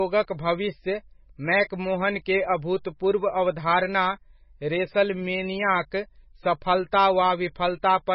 प्रयोगक भविष्य, मैकमोहन के अभूतपूर्व अवधारणा, रेसलमेनियाक सफलता वा विफलता पर